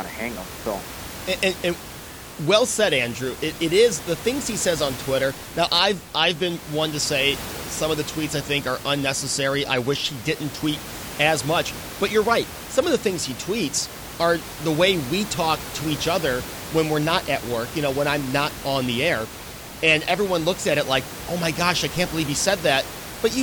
to hang him. So, and, and, well said, Andrew. It, it is the things he says on Twitter. Now, I've I've been one to say uh, some of the tweets I think are unnecessary. I wish he didn't tweet as much. But you're right. Some of the things he tweets are the way we talk to each other when we're not at work. You know, when I'm not on the air, and everyone looks at it like, "Oh my gosh, I can't believe he said that." But you